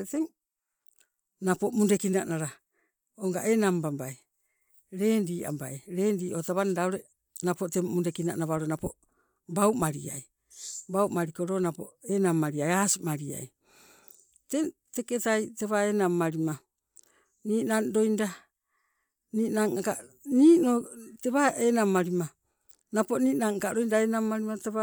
teng napo mudekina nala oga enangbabai ledi ambai, ledi o tawanda ule napo teng mudekina nawalo napo wau maliai, wau malikolo napo enangmaliai asimaliai. Teng teketai tewa enangmalima ninang loida, ninang aka nino tewa enang malima napo ninang aka loida enang malima taba